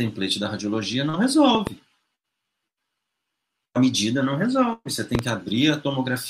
template da radiologia não resolve a medida não resolve. Você tem que abrir a tomografia,